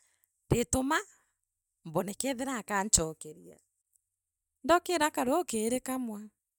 ndituma mbone keithira akanchokeria ndookira karukiri kamwe